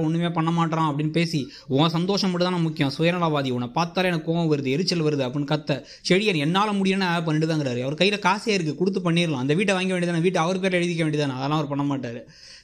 ஒன்றுமே பண்ண மாட்டான் அப்படின்னு பேசி உன் சந்தோஷம் மட்டும் தான் முக்கியம் சுயநலவாதி உன்னை பார்த்தாலே எனக்கு கோவம் வருது எரிச்சல் வருது அப்படின்னு கத்த செடியன் என்னால் முடியும்னு பண்ணிட்டுதாங்கிறாரு அவர் கையில் காசே இருக்குது கொடுத்து பண்ணிடலாம் அந்த வீட்டை வாங்க வேண்டியதானே வீட்டை அவர் பேர் எழுதிக்க வேண்டியதானே அதெல்லாம் அவர் பண்ண மாட்டார்